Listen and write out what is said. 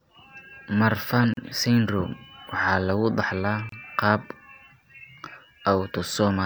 Marfan Syndrome waxa lagu dhaxlaa qaab autosomal